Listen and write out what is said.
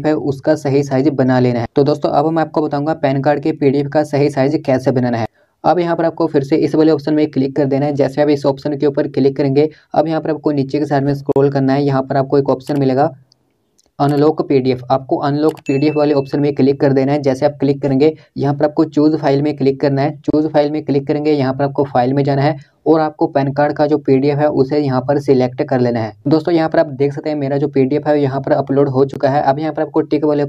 है उसका सही साइज बना लेना है तो दोस्तों अब मैं आपको बताऊंगा पैन कार्ड के पीडीएफ का सही साइज कैसे बनाना है अब यहाँ पर आपको फिर से इस वाले ऑप्शन में क्लिक कर देना है जैसे आप इस ऑप्शन के ऊपर क्लिक करेंगे अब यहाँ पर आपको नीचे के साइड में स्क्रोल करना है यहाँ पर आपको एक ऑप्शन मिलेगा अनलॉक पीडीएफ आपको अनलॉक पीडीएफ वाले ऑप्शन में क्लिक कर देना है जैसे आप क्लिक करेंगे यहाँ पर आपको चूज़ फाइल में क्लिक करना है चूज़ फाइल में क्लिक करेंगे यहाँ पर आपको फाइल में जाना है और आपको पैन कार्ड का जो पीडीएफ है उसे यहाँ पर सिलेक्ट कर लेना है दोस्तों यहाँ पर आप देख सकते हैं मेरा जो पीडीएफ है यहाँ पर अपलोड हो चुका है अब यहाँ पर आपको टिक वाले